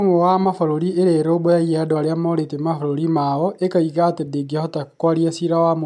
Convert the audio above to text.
Ũrũmwe wa Mabũrũri Ĩrĩa Ĩrũmbũyagia Andũ arĩa morĩte mabũrũri yao ĩkoiga atĩ ndĩhotaga kwaria cira wa